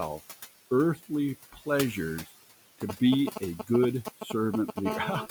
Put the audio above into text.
earthly pleasures to be a good servant leader. How,